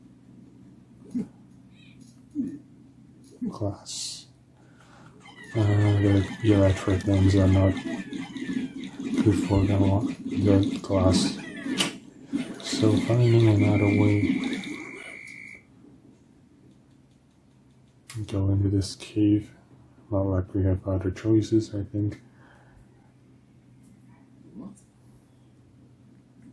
class. Uh, the geriatric ones are not good for the, that class. So finding another way go into this cave. Not like we have other choices, I think.